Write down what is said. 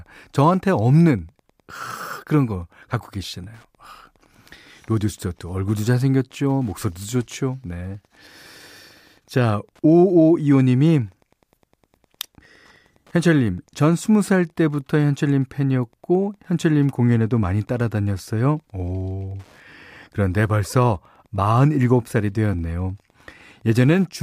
저한테 없는 그런 거 갖고 계시잖아요. 로디 스튜어트 얼굴도 잘생겼죠. 목소리도 좋죠. 네. 자, 5525님이 현철님, 전 20살 때부터 현철님 팬이었고 현철님 공연에도 많이 따라다녔어요. 오. 그런데 벌써 47살이 되었네요. 예전엔